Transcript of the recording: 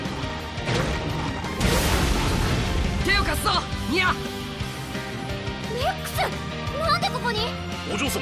手を貸すぞニア長様